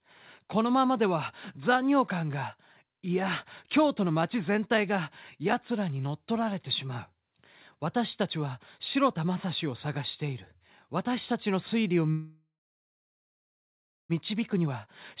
このままでは残尿感が、いや、京都の街全体が奴らに乗っ取られてしまう。私たちは白田正史を探している。私たちの推理を導くには、